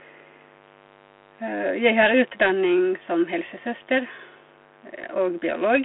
Jeg har utdanning som helsesøster og biolog.